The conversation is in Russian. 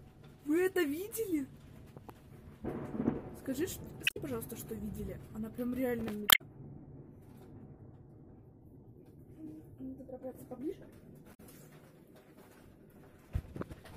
Вы это видели? Скажи, пожалуйста, что видели. Она прям реально мелькнула. Надо пробраться поближе.